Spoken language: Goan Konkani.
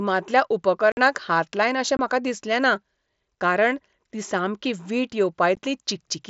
जिमांतल्या उपकरणांक हात लायन अशें म्हाका दिसलेंना कारण तीं सामकीं वीट येवपाइतलीं चिकचिकीत